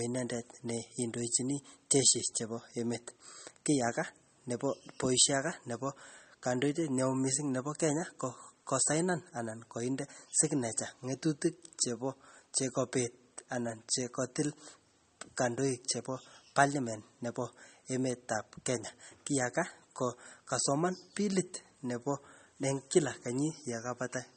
inendet ne indochini jeshi chebo emet. Kiy aga nebo bois aga nebo kandoidet neo missing nebo Kenya, ko kosainan anan koinde signature ng'etutik chebo chekabet anan chekatil kandoik chebo parliament nebo emet nebo Kenya. Kiy aga, ko kasoman pilit nebo ne kila kenyit yekapat